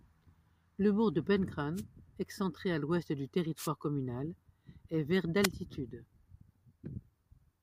Le bourg de Pencran, excentré à l'ouest du territoire communal, est vers d'altitude.